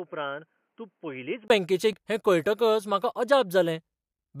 उपरांत तूं पयलींच बँकेचें हें कळटकच म्हाका अजाप जालें.